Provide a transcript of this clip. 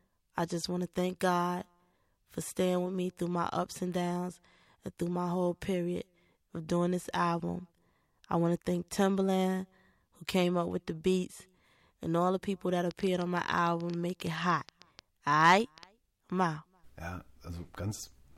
I just want to thank God for staying with me through my ups and downs and through my whole period of doing this album. I want to thank Timberland, who came up with the beats, and all the people that appeared on my album make it hot. Alright? Ma. Ja, also ganz